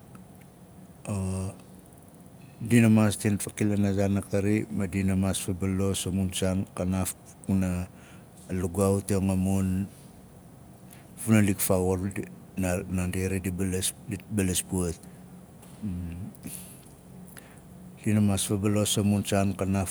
dina maas taain fakilaan a mun saan a kar ma dina maas fabalos a mun saan kanaaf kuna a lugaaut ang a mun funalik faaxur naa- naandi ari di balas dit balas puwat dina maas fabalos a mun saan kanaaf